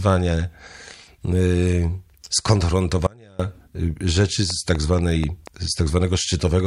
wyzwanie skonfrontowania rzeczy z tak, zwanej, z tak zwanego szczytowego